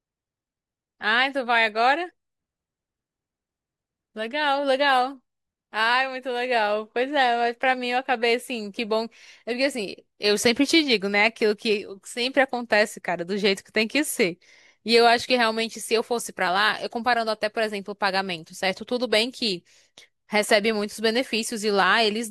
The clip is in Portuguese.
Ah, tu vai agora? Legal, legal. Ai, muito legal. Pois é, mas pra mim eu acabei assim, que bom. É Porque assim, eu sempre te digo, né? Aquilo que o que sempre acontece, cara, do jeito que tem que ser. E eu acho que realmente se eu fosse pra lá, eu comparando até, por exemplo, o pagamento, certo? Tudo bem que recebe muitos benefícios e lá eles